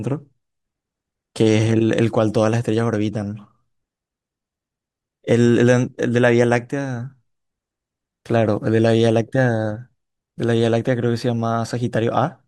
centro, que es el, el cual todas las estrellas orbitan. El, el an- el de la Vía Láctea, claro, el de la Vía Láctea, de la Vía Láctea creo que se llama Sagitario A,